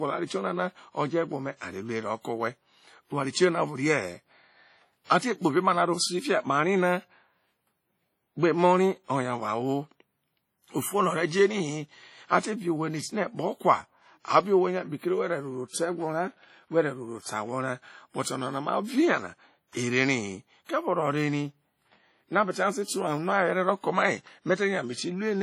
gwolo eware tiona na ojo eqwo me are lui ro ko whe oware tiona ovo riehe a te kpobe epano aro sie fio e̱kpa ri na gbe emo̱ ri o̱yo̱ o̱vo awo ofo nọ o̱re jo eri hi ate eri owhe nọ eti ne kpo kwa a ve owhe ya kpekere are ro rote eqwo ra we̱ re̱ roro te ahwo ro but onana ma vi nya na erorerihi ko oro re ri no abe ti nya ze ta unua were ro ko mai me tenya me ti luene